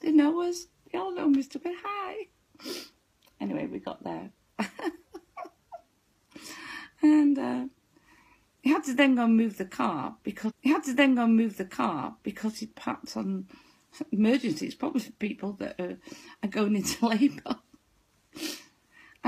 They know us. They all know Mr. Good. Hi. Anyway, we got there. and... Uh, he had to then go and move the car because he'd packed on emergencies, probably for people that are, are going into labour. I